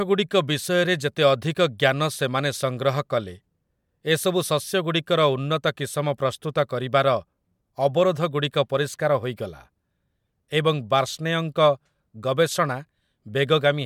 ଗଛଗୁଡ଼ିକ ବିଷୟରେ ଯେତେ ଅଧିକ ଜ୍ଞାନ ସେମାନେ ସଂଗ୍ରହ କଲେ, ଏସବୁ ଶସ୍ୟଗୁଡ଼ିକର ଉନ୍ନତ କିସମ ପ୍ରସ୍ତୁତ କରିବାର ଅବରୋଧଗୁଡ଼ିକ ପରିଷ୍କାର ହୋଇଗଲା, ଏବଂ ବାର୍ଷ୍ଣେୟଙ୍କ ଗବେଷଣା ବେଗଗାମୀ